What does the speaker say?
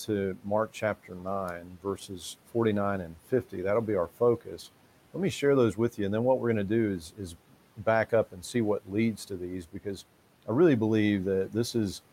into Mark chapter 9, verses 49 and 50. That'll be our focus. Let me share those with you, and then what we're going to do is, is back up and see what leads to these because I really believe that this is